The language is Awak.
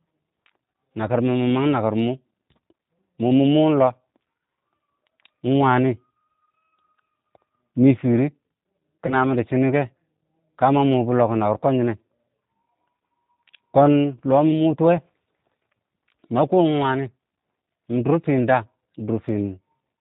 nəkɪr mɪn ɪng məng nəkɪr mɔɔ, mɔɔ mʊ mʊn ɪng lɔɔ ə? ɪng wənɪ, nɪfɪ kɪnə mɪ dɪ shɪnɪ kəmə mʊʊ bʊ lɔɔg ɪng ɪng nəkɪr kwənshɪnɛ, kɔɔn ɪng lɔɔ mʊ mʊtʊ wɛ, ma kɔɔm ɪng wənɪ, mɪ dʊʊr fɪɪn ɪng dəəm dʊr fɪn